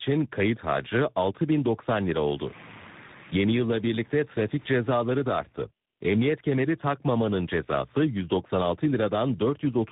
için kayıt harcı 6090 lira oldu. Yeni yılla birlikte trafik cezaları da arttı. Emniyet kemeri takmamanın cezası 196 liradan 437